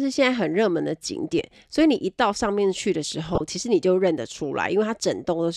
是现在很热门的景点，所以你一到上面去的时候，其实你就认得出来，因为它整栋都是